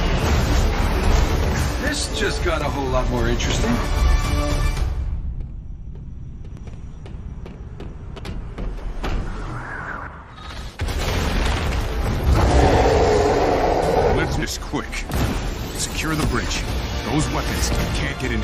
This just got a whole lot more interesting. Let's this quick. Secure the bridge. Those weapons can't get into